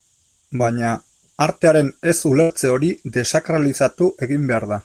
Baina, artearen ez-ulertze hori desakralizatu egin behar da.